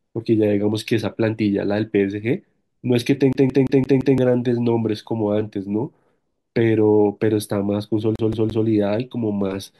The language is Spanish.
porque ya digamos que esa plantilla, la del PSG, no es que tenga grandes nombres como antes, ¿no? pero, pero está más consolidada y como más